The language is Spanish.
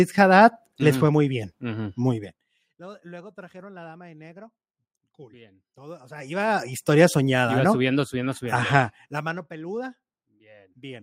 Haddad, les fue muy bien. Muy bien. Luego, trajeron La Dama de Negro. Cool. Bien. Todo, o sea, iba historia soñada. Iba subiendo, subiendo, subiendo. Ajá. La mano peluda. Bien. Bien.